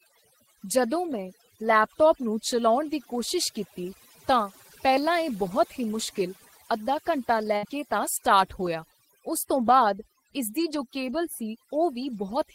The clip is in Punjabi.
ਜਦੋਂ ਮੈਂ ਲੈਪਟੋਪ ਨੂੰ ਚਲਾਉਣ ਦੀ ਕੋਸ਼ਿਸ਼ ਕੀਤੀ ਤਾਂ ਪਹਿਲਾਂ ਇਹ ਬਹੁਤ ਹੀ ਮੁਸ਼ਕਿਲ ਅੱਧਾ ਘੰਟਾ ਲੈ ਕੇ ਤਾਂ ਤਾਂ ਇਹ ਸਟਾਰਟ ਹੋਇਆ ਉਸ ਤੋਂ ਬਾਅਦ ਇਸਦੀ ਜੋ ਕੇਬਲ ਸੀ ਉਹ ਵੀ ਬਹੁਤ